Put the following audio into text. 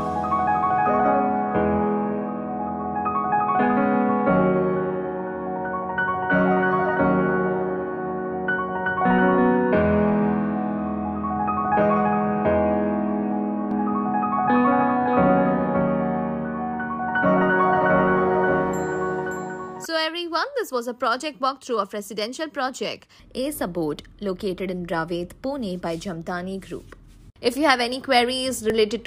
this was a project walkthrough of residential project Ace Abode located in Ravet, Pune by Jhamtani Group. If you have any queries related